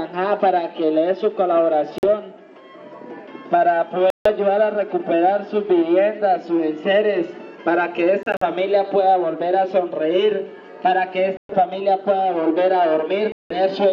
Naranjada para que le dé su colaboración, para poderle ayudar a recuperar sus viviendas, sus enseres, para que esta familia pueda volver a sonreír, para que esta familia pueda volver a dormir, tener sueños